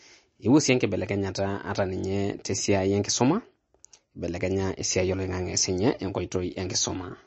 Eewuo sii enkibelekenyata ata te siai e nkisuma, eibelekenya esiai oloing`ang`e sii ninye te nkoitoi e nkisuma.